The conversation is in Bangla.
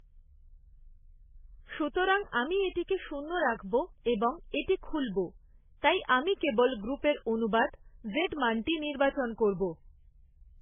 সুতরাং আমি এটিকে শূন্য রাখব এবং এটি খুলব তাই আমি কেবল গ্ৰুপের অনুবাদ জেড মানটি নির্বাচন করব।